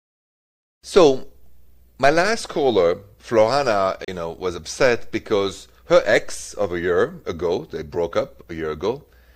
so my last caller, Florana, you know, was upset because her ex of a year ago, they broke up a year ago,